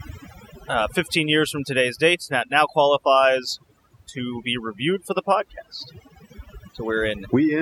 uh, 15 years from today's date now, now qualifies to be reviewed for the podcast. So we're in. We